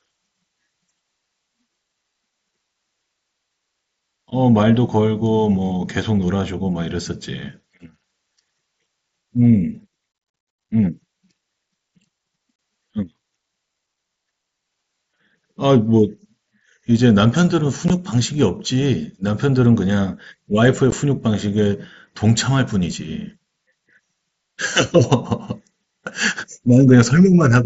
어, 말도 걸고 뭐 계속 놀아주고 막 이랬었지. 음, 음, 음. 아, 뭐 이제 남편들은 훈육 방식이 없지. 남편들은 그냥 와이프의 훈육 방식에 동참할 뿐이지. 나는 그냥 설명만 하고